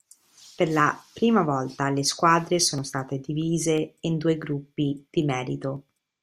Per la prima volta le squadre sono state divise in due gruppi di merito.